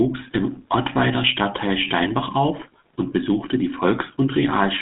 wuchs im Ottweiler Stadtteil Steinbach auf und besuchte die Volks- und Realschule.